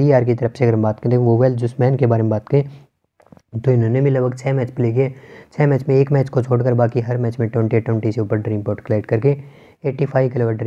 B R की तरफ से अगर हम बात करें वोवेल जुस्मैन के बारे में बात करें तो इन्होंने भी लगभग छः मैच प्ले किए छः मैच में एक मैच को छोड़कर बाकी हर मैच में ट्वेंटी ट्वेंटी से ऊपर ड्रीम पोर्ट कलेक्ट करके एट्टी फाइव किलोमीटर